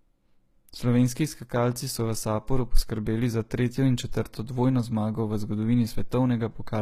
Slovenski skakalci so v Saporu poskrbeli za tretjo in četrto dvojno zmago v zgodovini svetovnega pokala